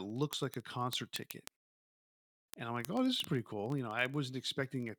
looks like a concert ticket. And I'm like, oh, this is pretty cool. You know, I wasn't expecting a